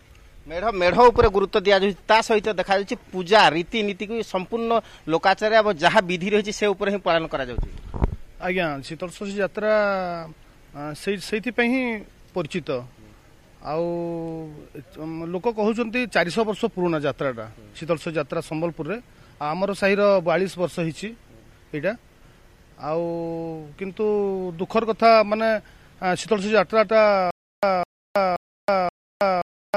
ମେଢ଼ ମେଢ଼ ଉପରେ ଗୁରୁତ୍ୱ ଦିଆଯାଉଛି ତା ସହିତ ଦେଖାଯାଉଛି ପୂଜା ରୀତିନୀତିକୁ ସମ୍ପୂର୍ଣ୍ଣ ଲୋକାଚାର ଏବଂ ଯାହା ବିଧି ରହିଛି ସେ ଉପରେ ହିଁ ପାଳନ କରାଯାଉଛି ଆଜ୍ଞା ଶୀତଳଷଷ୍ଠୀ ଯାତ୍ରା ସେଇ ସେଇଥିପାଇଁ ହିଁ ପରିଚିତ ଆଉ ଲୋକ କହୁଛନ୍ତି ଚାରିଶହ ବର୍ଷ ପୁରୁଣା ଯାତ୍ରାଟା ଶୀତଳଷଷ୍ଠୀ ଯାତ୍ରା ସମ୍ବଲପୁରରେ ଆମର ସାହିର ବୟାଳିଶ ବର୍ଷ ହେଇଛି ଏଇଟା ଆଉ କିନ୍ତୁ ଦୁଃଖର କଥା ମାନେ ଶୀତଳଷଷ୍ଠୀ ଯାତ୍ରାଟା ରହିଯାଉଛି